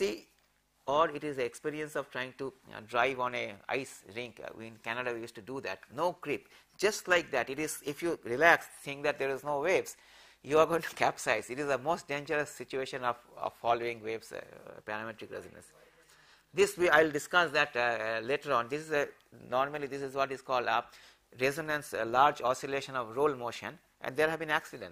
see or it is the experience of trying to you know, drive on a ice rink. Uh, in Canada, we used to do that. No grip, just like that. It is if you relax, think that there is no waves, you are going to capsize. It is the most dangerous situation of, of following waves, uh, parametric resonance. This we I'll discuss that uh, uh, later on. This is a, normally this is what is called a resonance, a large oscillation of roll motion, and there have been accidents